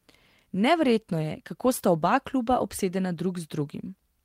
Neverjetno je, kako sta oba kluba obsedena drug z drugim.